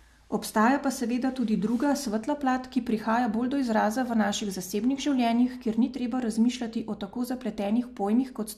Obstaja pa seveda tudi druga, svetla plat, ki prihaja bolj do izraza v naših zasebnih življenjih, kjer ni treba razmišljati o tako zapletenih pojmih, kot